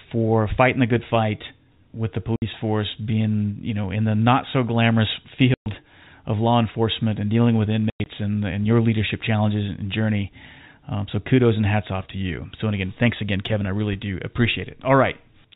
for fighting the good fight with the police force, being, you know, in the not so glamorous field of law enforcement and dealing with inmates and, and your leadership challenges and journey. Um, so kudos and hats off to you. So, and again, thanks again, Kevin. I really do appreciate it. All right.